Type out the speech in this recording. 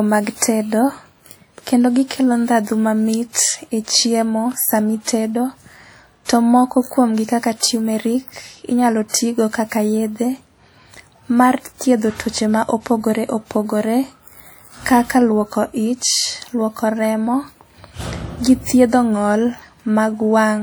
mag tedo kendo gikelo ndadhu mamit e chiemo sami tedo to moko kuom gi kaka tumeric. Inyalo tigo kaka yedhe mar thiedho tuoche mopogore opogore kaka luoko ich, luoko remo gi thiedho ng'ol mag wang'.